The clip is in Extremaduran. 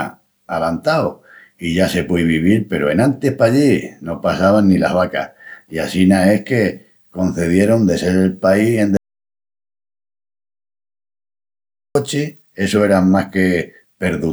a... alantau i ya se puei vivil peru enantis pallí no passavan ni las vacas i assina es que concedierun de sel el país cochis, essu eran más que perdutalis